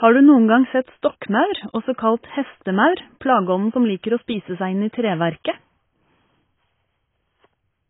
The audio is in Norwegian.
Har du noen gang sett stokkmaur, også kalt hestemaur, plageånden som liker å spise seg inn i treverket?